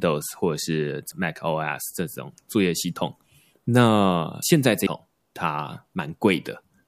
Windows 或者是 Mac OS 这种作业系统，那现在这统它蛮贵的，